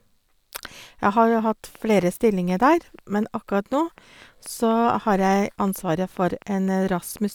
Jeg har hatt flere stillinger der, men akkurat nå så har jeg ansvaret for en Erasmus